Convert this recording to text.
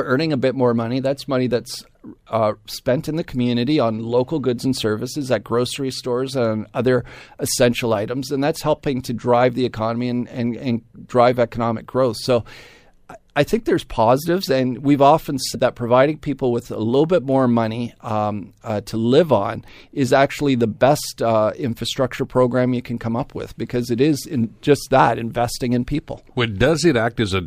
earning a bit more money, that's money that's uh, spent in the community on local goods and services at grocery stores and other essential items. And that's helping to drive the economy and, and, and drive economic growth. So I think there's positives, and we've often said that providing people with a little bit more money um, uh, to live on is actually the best uh, infrastructure program you can come up with because it is just that investing in people. Well, does it act as a